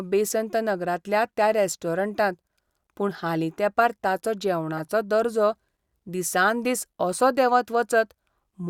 बेसंत नगरांतल्या त्या रॅस्टोरंटांत, पूण हालीं तेंपार ताचो जेवणाचो दर्जो दिसान दीस असो देंवत वचत